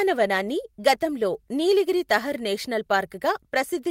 ఉద్యానవనాన్ని గతంలో Nilgiri tahr national park గా ప్రసిద్ధి